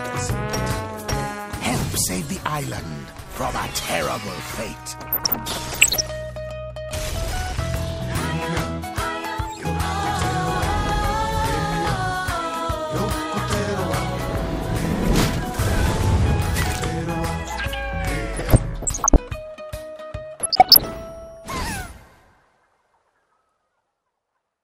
Help save the island from a terrible fate.